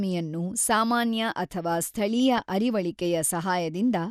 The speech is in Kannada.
ಸಾಮಾನ್ಯ ಅಥವಾ ಸ್ಥಳೀಯ ಅರಿವಳಿಕೆಯ ಸಹಾಯದಿಂದ